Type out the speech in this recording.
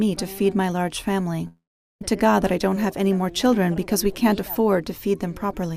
me to feed my large family. to God that I don't have any more children because we can't afford to feed them properly.